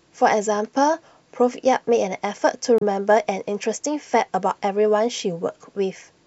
for example Prof yap made an effort to remember an interesting fact about everyone she worked with